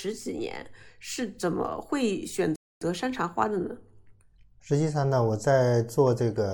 几年。是怎么会选择山茶花的呢？实际上呢，我在做这个